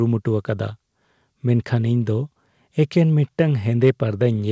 ᱠᱩᱨᱩᱢᱩᱴᱩ ᱟᱠᱟᱫᱟ ᱢᱮᱱᱠᱷᱟᱱ ᱤᱧ ᱫᱚ ᱮᱠᱮᱱ ᱢᱤᱫᱴᱟᱝ ᱦᱮᱸᱫᱮ ᱯᱚᱨᱫᱟᱧ